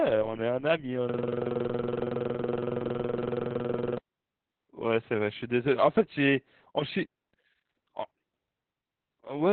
Ouais, on est un ami, on Ouais, c'est vrai, je suis désolé. En fait, j'ai. En chi- en- Ouais,